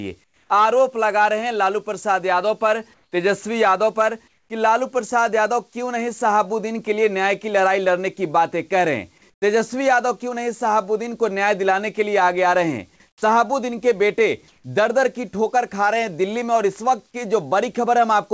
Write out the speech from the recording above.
लिए आरोप लगा रहे हैं लालू प्रसाद यादव पर तेजस्वी यादव पर कि लालू प्रसाद यादव क्यों नहीं शहाबुद्दीन के लिए न्याय की लड़ाई लड़ने की बातें कर रहे हैं तेजस्वी यादव क्यों नहीं शहाबुद्दीन को न्याय दिलाने के लिए आगे आ रहे हैं शहाबुद्दीन के बेटे दर दर की ठोकर खा रहे हैं दिल्ली में और इस वक्त की जो बड़ी खबर हम आपको